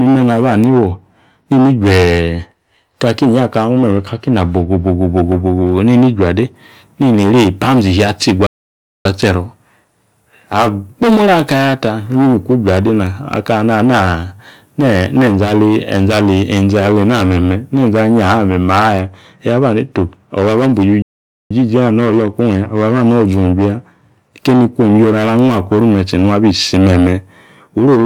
mime̱ naba hani fuo neni iju kaki inyi aka ghung me̱me̱ kaki ina bo̱go̱ bo̱go̱ bo̱go̱ neni ijua ade nini agbumuri kayata, nime iku juade eena. nenze alena meme. Nenze ali inyaha me̱ ni imaya. Yaba nito o̱baba abu iywi ijiji ano̱ lock ong ya, o̱baba ani no̱ zung iju ya. Keni kwom yoru ala nwa koru me tsi. Nung abi sime̱me̱ oriori